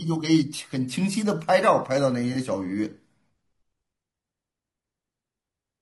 就可以很清晰的拍照，拍到那些小鱼。